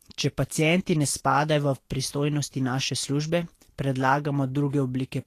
Če pacienti ne spadajo v pristojnosti naše službe, predlagamo druge oblike